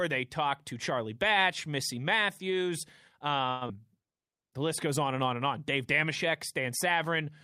They talk to Charlie Batch, Missy Matthews. Um, the list goes on and on and on. Dave Dameshek, Stan Savran,